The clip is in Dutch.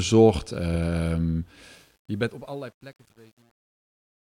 bezocht. Ehm, je bent op allerlei plekken geweest die maar met zeg maar, holistische